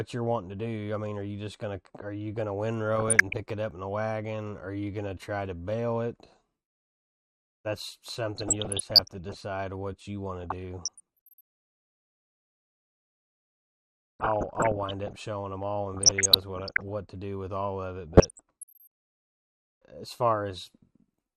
what you're wanting to do I mean are you just gonna are you gonna windrow it and pick it up in a wagon are you gonna try to bale it that's something you'll just have to decide what you want to do I'll I'll wind up showing them all in videos what what to do with all of it but as far as